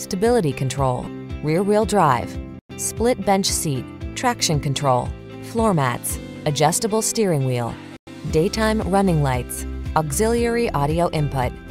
stability control, rear-wheel drive, split bench seat, traction control, floor mats, adjustable steering wheel, daytime running lights, auxiliary audio input.